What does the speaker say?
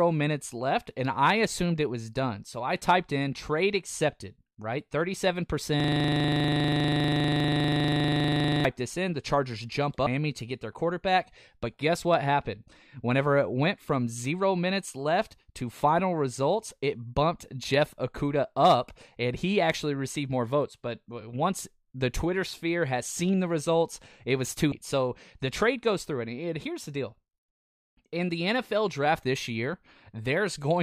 minutes left, and I assumed it was done. So I typed in trade accepted right? 37%. typed this in. The Chargers jump up Miami to get their quarterback. But guess what happened? Whenever it went from zero minutes left to final results, it bumped Jeff Okudah up, and he actually received more votes. But once the Twitter sphere has seen the results, it was too late. So the trade goes through, and, here's the deal in the NFL draft this year, there's going